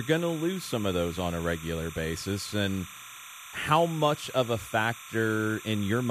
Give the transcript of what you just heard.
going to lose some of those on a regular basis. And how much of a factor in your